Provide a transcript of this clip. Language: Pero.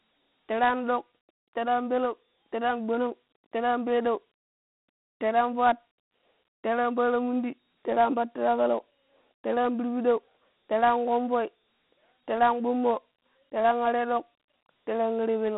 teree an. Doƙ, tere an peleu, tere an gbo̱no̱ng, tere an peedou, tere an fuat tere an para mundi tere an pattira pelau tere an pirbidau tere an ƙonvoi, tere an kpummo tere an aredok tere an arepeleu